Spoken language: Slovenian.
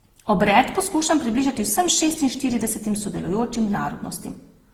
Obred poskušam približati vsem šestinštiridesetim sodelujočim narodnostim.